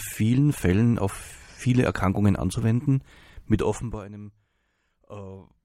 vielen Fällen auf viele Erkrankungen anzuwenden, mit offenbar einem äh,